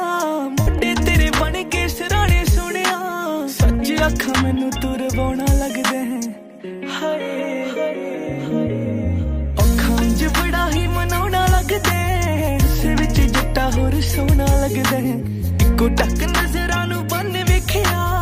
ਮੋਢੇ ਤੇਰੇ ਬਣ ਕੇ ਸਰਾਣੇ ਸੋਹਣਿਆ ਸੱਚ ਅੱਖਾਂ ਮੈਨੂੰ ਤੁਰਵਾਉਣਾ ਲੱਗਦੇ ਹੈ ਹਾਏ ਅੱਖਾਂ 'ਚ ਬੜਾ ਹੀ ਮਨਾਉਣਾ ਲੱਗਦੇ ਇਸ ਵਿੱਚ ਜੱਟਾ ਹੋਰ ਸੋਹਣਾ ਲੱਗਦੇ ਹੈ ਇੱਕੋ ਟੱਕ ਨਜ਼ਰਾਂ ਨੂੰ ਬੰਨ ਵੇਖਿਆ